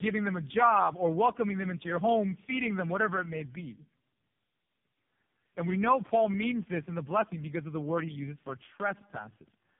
giving them a job or welcoming them into your home, feeding them, whatever it may be. And we know Paul means this in the blessing because of the word he uses for trespasses.